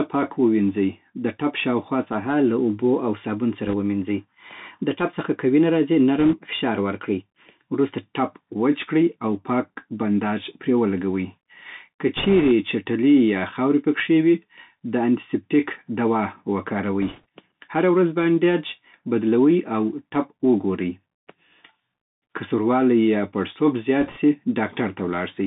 پاک او ووینځئ. د ټپ شاوخوا ساحه له اوبو او صابون سره ومینځئ. د ټپ څخه که وینه راځي، نرم فشار ورکړئ. وروسته ټپ وچ کړئ او پاک بانډېج پرې ولګوئ. که چیرې چټلي یا خاورې پکښې وي، د آنتي‌سېپټیک وکاروئ. هره ورځ بانډېج بدلوئ او ټپ وګورئ. که سوروالی یا پړسوب زیات سي، ډاکټر ته ولاړ سئ.